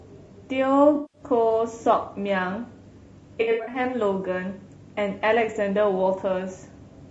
Teo Koh Sock Miang Abraham Logan and Alexander Wolters